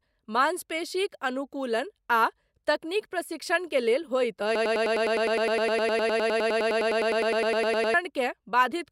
मांसपेशीक अनुकूलन आ तकनीक प्रशिक्षण के लेल होइत अछि प्रशिक्षणकेँ बाधित